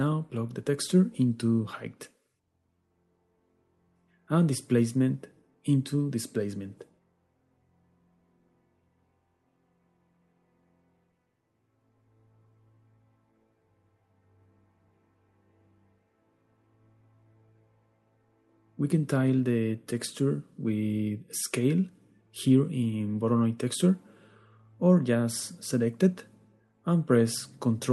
Now plug the texture into height and displacement into displacement. We can tile the texture with scale here in Voronoi texture or just select it and press Ctrl